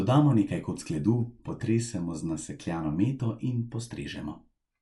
Dodamo nekaj kock ledu, potresemo z nasekljano meto in postrežemo.